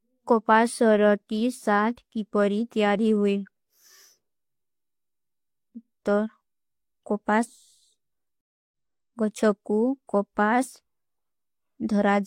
କୋପାସ ରଟୀ ସାଥ କୀ ପରୀ ତିଯାରୀ ହୁଏ। ତୋ କୋପାସ ଗଚ୍ଛ କୂ କୋପାସ ଧରାଜାଈ